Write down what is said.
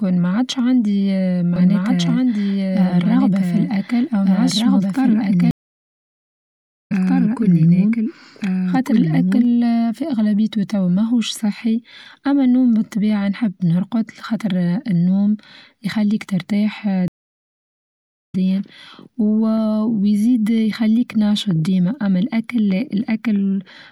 نكون ما عادش عندي آآ معناتها آآ الرغبة في الأكل أو ما عادش مضطرة إني آآ كل يوم، خاطر الاكل آآ في أغلبيتو توا ماهوش صحي، أما النوم بالطبيعة نحب نرقد لخاطر آآ النوم يخليك ترتاح آآ وچسديا و ويزيد يخليك ناشط ديما أما الأكل-الأكل